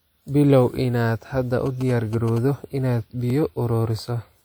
Bilow inaad hadda u diyaargarowdo inaad biyo ururiso.